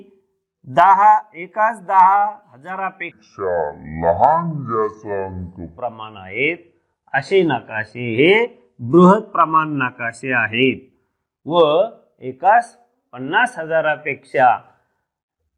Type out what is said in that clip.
दहा एकाच दहा हजारापेक्षा लहान ज्याचा अंक प्रमाण आहेत असे नकाशे हे बृहत प्रमाण नकाशे आहेत व एकाच पन्नास हजारापेक्षा